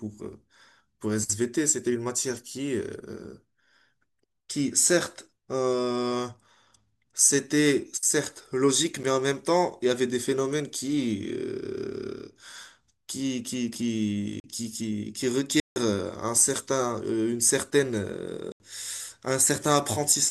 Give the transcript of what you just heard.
pour, euh, pour SVT. C'était une matière qui, euh, qui certes, euh, C'était certes logique, mais en même temps, il y avait des phénomènes qui, euh, qui, qui, qui, qui, qui, qui requièrent euh, un certain, euh, une certaine, euh, un certain apprentissage